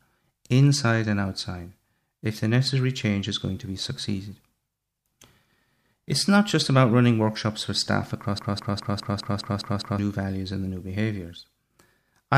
inside and outside if the necessary change is going to be succeeded. It's not just about running workshops for staff across new values and the new behaviors.